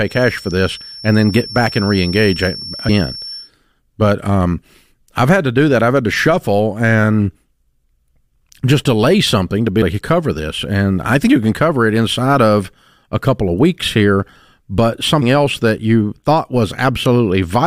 pay cash for this, and then get back and re-engage again. But um, I've had to do that. I've had to shuffle and just delay something to be to cover this, and I think you can cover it inside of a couple of weeks here but something else that you thought was absolutely vital